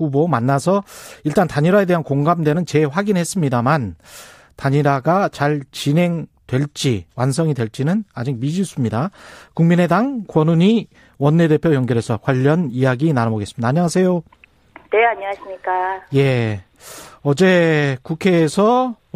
후보 만나서 일단 단일화에 대한 공감대는 재확인했습니다만 단일화가 잘 진행될지 완성이 될지는 아직 미지수입니다. 국민의당 권은희 원내대표 연결해서 관련 이야기 나눠보겠습니다. 안녕하세요. 네, 안녕하십니까. 예. 어제 국회에서